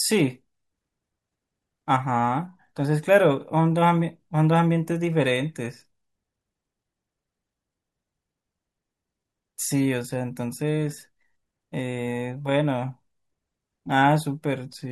sí, ajá. Entonces, claro, son dos, ambi- son dos ambientes diferentes. Sí, o sea, entonces, eh, bueno, ah, súper,